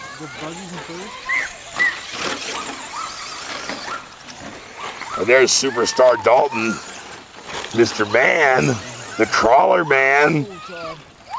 there's superstar Dalton, Mr. Man, the crawler man.